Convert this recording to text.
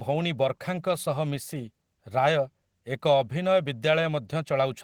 ଭଉଣୀ ବର୍ଖାଙ୍କ ସହ ମିଶି ରାୟ ଏକ ଅଭିନୟ ବିଦ୍ୟାଳୟ ମଧ୍ୟ ଚଳାଉଛନ୍ତି